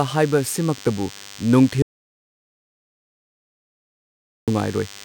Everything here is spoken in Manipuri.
ꯍꯥꯏꯕ ꯁꯤꯃꯛꯇꯕꯨ ꯅꯨꯡꯊꯤꯜꯒꯨꯝꯕ ꯅꯨꯡꯉꯥꯏꯔꯣꯏ